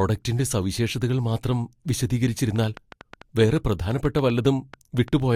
പ്രൊഡക്റ്റിൻ്റെ സവിശേഷതകൾ മാത്രം വിശദീകരിച്ചിരുന്നാൽ വേറെ പ്രധാനപ്പെട്ട വല്ലതും വിട്ടുപോയാലോ?